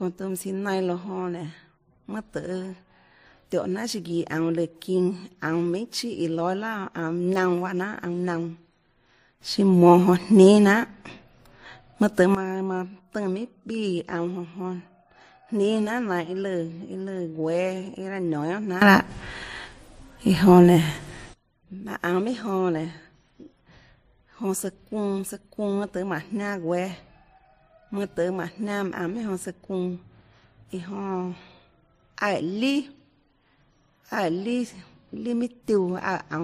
lùã guéâ iâ raâ nionå guiohà jnahà lanhâ iã jonã nénå maùnã aunå minhà jonã nénå jonã søã çuunã søã çuunã mánhå jnianâ guéâ mønà tøhê mánhå jnianâ aunå minhà jonã søã çuunã iã jonã aøè lià aøè lià lià tiuã aøè aunå